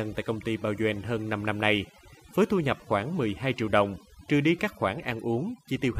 nhân tại công ty bao doanh hơn 5 năm nay. Với thu nhập khoảng 12 triệu đồng, Trừ đi các khoản ăn uống, chi tiêu